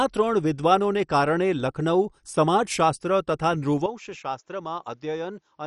આ ત્રણ વિદ્વાનોને કારણે લખનઉ સમાજશાસ્ત્ર તથા નૃવંશશાસ્ત્રમાં અધ્યયન